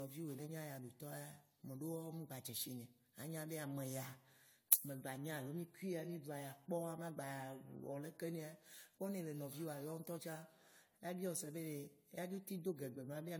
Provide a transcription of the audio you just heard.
nɔviwò ne nye ayaɖutɔa ya, meɖewoa, wom gba dze si nɛ o. Anya be ameya, me gba nyɛ alo mì kui ya mì ɖu aya kpoa, magba wɔ leke nea. Kpɔ ne ele nɔviwòa yɔm ŋtɔtsã, abiɔ se be ɖe adzo teŋ do gĩgbe hã be